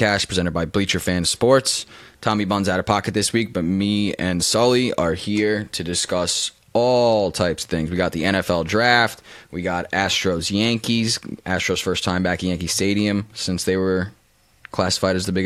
presented by Bleacher Fan Sports. Tommy Bun's out of pocket this week, but me and Sully are here to discuss all types of things. We got the NFL draft, we got Astros Yankees, Astros first time back at Yankee Stadium since they were classified as the biggest